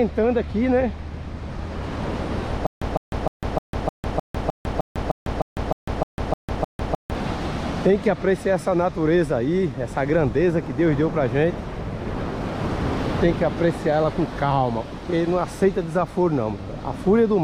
orientando aqui, né? Tá Tem que apreciar essa natureza aí, essa grandeza que Deus deu pra gente tem que apreciar ela com calma, porque não aceita desaforo não. A fúria do